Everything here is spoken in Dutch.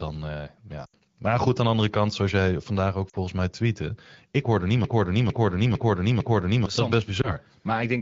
Dan, eh, ja, maar goed, aan de andere kant, zoals jij vandaag ook volgens mij tweette, ik hoor er niemand interessant. Dat is best bizar. Maar ik denk